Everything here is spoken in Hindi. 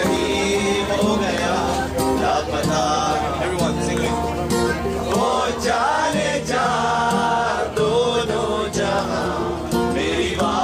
कहीं हो गया लापता